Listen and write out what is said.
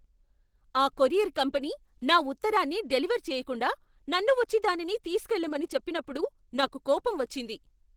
ఆ courier company నా ఉత్తరాన్ని డెలివర్ చేయకుండా, నన్ను వచ్చి దానిని తీసుకెళ్ళమని చెప్పినప్పుడు నాకు కోపం వచ్చింది.